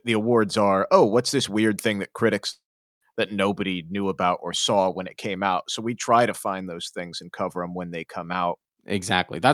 the awards are, oh, what's this weird thing that critics that nobody knew about or saw when it came out? So we try to find those things and cover them when they come out. Exactly. That's